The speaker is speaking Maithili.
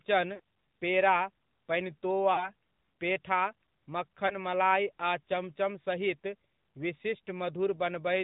खुरचन, पेड़ा, पनितोआ, पेठा, मक्खन मलाइ आ चमचम सहित विशिष्ट मधुर बनबैत